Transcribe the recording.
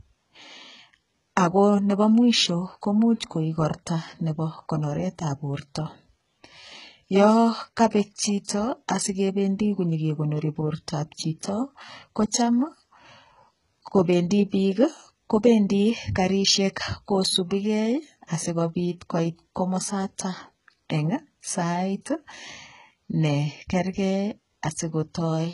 ako nebo mwisho ko much ko igorta nebo konoret ab borto yo kabek chito asikebendi konyikekonori borto kocham kobendi piik, kobendi Karishek kosubikei asikobit koit komosta eng wait nekergei asikotoi